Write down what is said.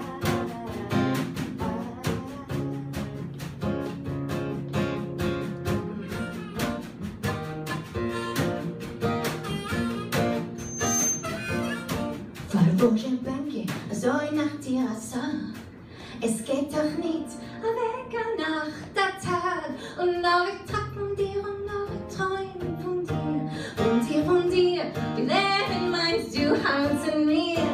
Burzyn będzie, zoi nach dir asa. Es geht doch nicht weg Nacht der Tag. Und neue Tag von dir und neue Träume von dir. Von dir, von dir, die Leben meinst du halt in mir.